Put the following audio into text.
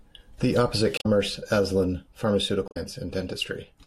The opposite Commerce, Alsun, pharmaceutical Science and Dentistry.